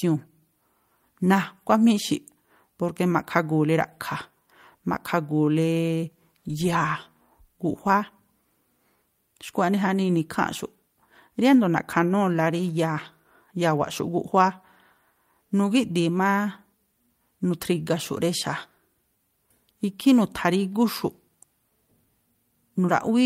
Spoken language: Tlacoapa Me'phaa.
nakuá jmíꞌxi̱ꞌ, porke ma̱ꞌkhagu̱u̱le ra̱ꞌkha̱, ma̱ꞌkhagu̱u̱le ya̱a̱ guꞌjuáá. Xkua̱ꞌnii jaꞌnii i̱ni̱ ikháa̱nꞌxu̱ꞌ. Riándo̱ na̱ꞌkha̱núu̱la rí ya̱a̱, ya̱wa̱ꞌxu̱ꞌ guꞌjuáá, nu̱gíꞌdi̱i má nu̱thriga̱xu̱ꞌ rexa̱a, ikhí nu̱tha̱rígúxu̱ꞌ, nu̱raꞌwíí